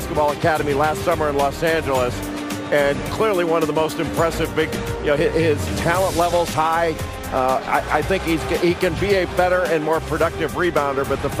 Basketball Academy last summer in Los Angeles, and clearly one of the most impressive big You know, his, his talent level's high. Uh, I, I, think he can be a better and more productive rebounder, but the